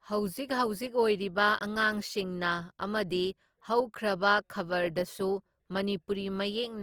ꯍꯧꯖꯤꯛ ꯍꯧꯖꯤꯛ ꯑꯣꯏꯔꯤꯕ ꯑꯉꯥꯡꯁꯤꯡꯅ ꯑꯃꯗꯤ ꯍꯧꯈ꯭ꯔꯕ ꯈꯕꯔꯗꯁꯨ ꯃꯅꯤꯄꯨꯔꯤ ꯃꯌꯦꯛꯅ